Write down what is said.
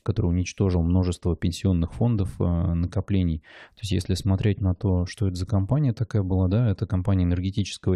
который уничтожил множество пенсионных фондов, э, накоплений то есть если смотреть на то, что это за компания такая была, да, это компания энергетического